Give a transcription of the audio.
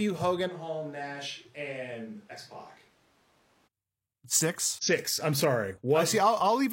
you Hogan, Hall, Nash, and X Pac Six? Six. I'm sorry. What? I uh, see. I'll, I'll even